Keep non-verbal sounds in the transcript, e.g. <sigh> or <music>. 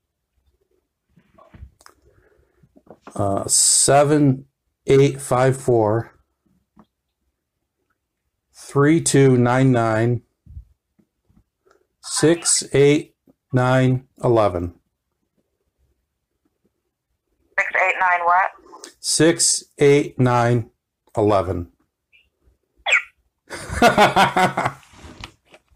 uh, seven eight five four three two nine nine six eight nine eleven. Six eight nine what? Six, eight, nine, eleven. <laughs> That's